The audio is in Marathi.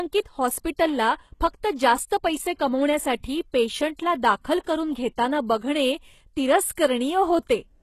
हॉस्पिटलला फक्त जास्त पैसे कमवण्यासाठी पेशंटला दाखल करून घेताना बघणे तिरस्करणीय होते.